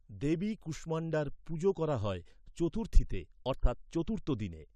দেবী কুষ্মাণ্ডার পুজো করা হয় চতুর্থীতে অর্থাৎ চতুর্থ দিনে